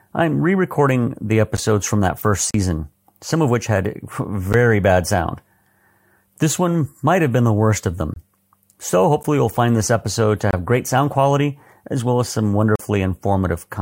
I'm re recording the episodes from that first season, some of which had very bad sound. This one might have been the worst of them. So hopefully you'll find this episode to have great sound quality as well as some wonderfully informative